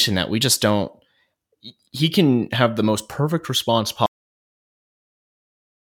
that we just don't he can have the most perfect response